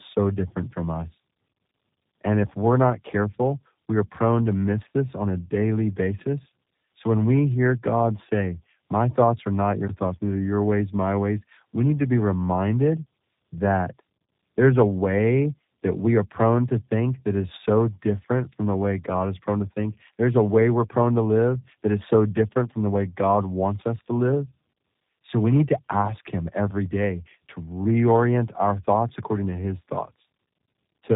so different from us. And if we're not careful, we are prone to miss this on a daily basis. So when we hear God say, My thoughts are not your thoughts, neither your ways, my ways, we need to be reminded that there's a way that we are prone to think that is so different from the way God is prone to think. There's a way we're prone to live that is so different from the way God wants us to live. So we need to ask Him every day to reorient our thoughts according to His thoughts,